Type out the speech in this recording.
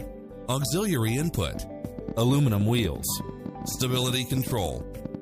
auxiliary input, aluminum wheels, stability control,